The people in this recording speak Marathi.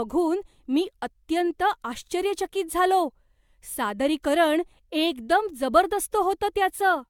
बघून मी अत्यंत आश्चर्यचकित झालो. सादरीकरण एकदम जबरदस्त होतं त्याचं.